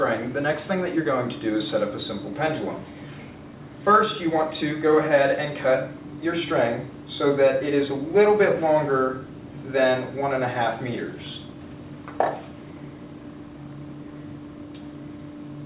spring, the next thing that you're going to do is set up a simple pendulum. First, you want to go ahead and cut your string so that it is a little bit longer than one and a half meters.